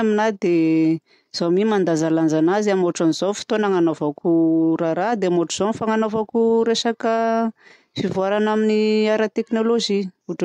aminahy dia zaho mi no mandanjalanja anazy amin'ny otran'izao no fotoana hanaovako raraha dia amin'ny ohatran'izao fananaovako resaka fivoarana amin'ny teknolojia.